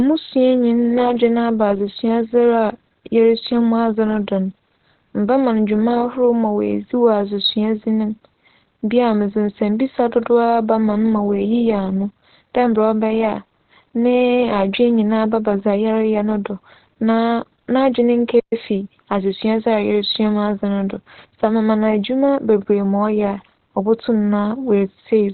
mo suanyi n'adwen aba adzesuadze a yerusua mu adze do no, mebɛma no dwuma ahorow ma oedzi wͻ adzesuadze no mu. Bea a medze nsɛmbisa dodowara bɛma no ma oeyiyi ano dɛ mbrɛ ͻbɛyɛ a n'adwen nyinara bɛba dze a yɛreyɛ no do na n'adwen nnkefi adzesuadze a yerusua mu adze no do. Sɛ mema no edwuma beberee ma ͻyɛ a,obotum na oetsie